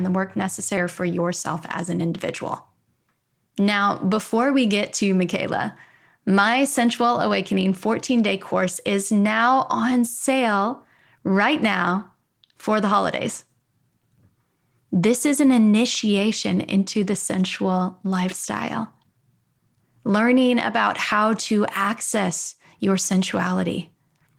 the work necessary care for yourself as an individual. Now, before we get to Mikaela, my Sensual Awakening 14 day course is now on sale right now for the holidays. This is an initiation into the sensual lifestyle, learning about how to access your sensuality,